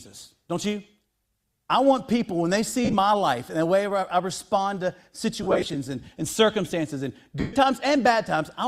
Don't you? I want people, when they see my life and the way I respond to situations and, and circumstances and good times and bad times, I